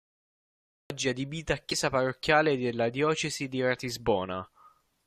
oggi adibita a chiesa parrocchiale della diocesi di Ratisbona.